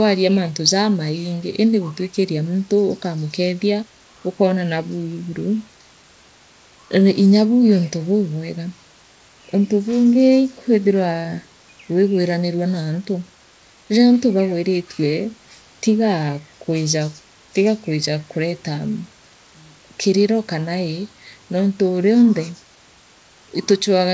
bwaria mantu jamainngi indi gutukwiria muntu ukamukethia ukoona nabui buru i inyaa buu niuntu buubwega untu bungi kwithira wiigwiranirua naantu riri antu baagwiritue tiga kwija kureta mmh kiriro kana ii nontu rionthe tuchwaaga